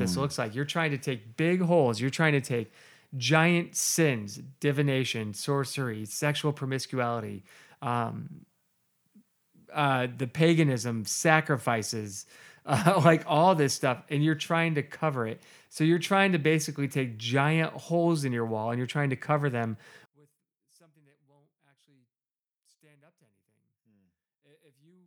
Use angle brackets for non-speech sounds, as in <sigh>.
this looks like. You're trying to take big holes. You're trying to take giant sins, divination, sorcery, sexual promiscuity, um, uh, the paganism, sacrifices, <laughs> uh, like all this stuff, and you're trying to cover it. So you're trying to basically take giant holes in your wall and you're trying to cover them with something that won't actually stand up to anything. Hmm. If you